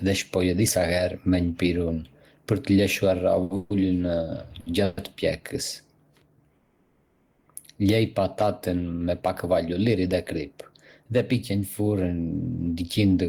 dhe shpoje disa herë me një pirun për të lëshuar avullin gjatë pjekjes. Lyeje pataten me pak vaj ulliri dhe kripë, dhe piqe në furrë në dyqind